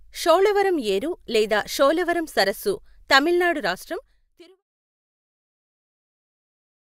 షోలవరం యేరు లేదా షోలవరం సరస్సు తమిళనాడు రాష్ట్రం, తిరువళ్లూరు జిల్లా, పొన్నేరి తాలూకాలో